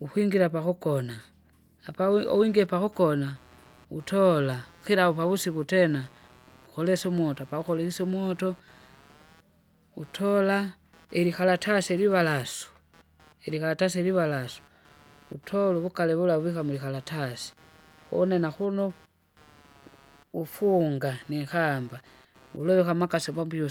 ukwingira pakukona, apa uwi- uwingie pakukona, utola kilau pausiku tena, ukolise umoto pakolise umoto, utola, ilikaratasi livalasu, ilikaratasi livalasu, utola uvukale vula uvika mwikaratasi, uhune na kuno, ufunga nikamba, uloveka amakasi pambiusu